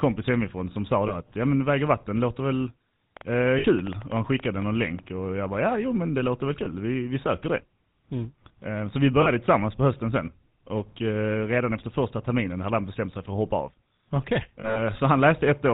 kompis hemifrån som sa då att ja men väg och vatten låter väl eh, kul? Och han skickade någon länk och jag bara ja jo men det låter väl kul, vi, vi söker det. Mm. Ehm, så vi började tillsammans på hösten sen. Och eh, redan efter första terminen hade han bestämt sig för att hoppa av. Okay. Så han läste ett